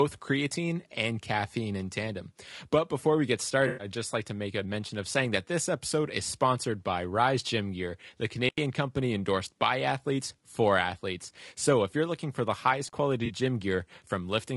both creatine and caffeine in tandem. But before we get started, I'd just like to make a mention of saying that this episode is sponsored by Rise Gym Gear, the Canadian company endorsed by athletes for athletes. So if you're looking for the highest quality gym gear, from lifting